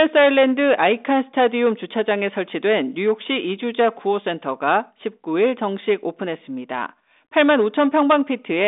아일랜드 아이칸 스타디움 주차장에 설치된 뉴욕시 이주자 구호센터가 19일 정식 오픈했습니다. 8만 5천 평방피트에